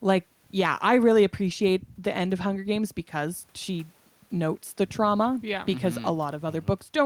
like yeah, I really appreciate the end of Hunger Games because she notes the trauma yeah. because mm-hmm. a lot of other mm-hmm. books don't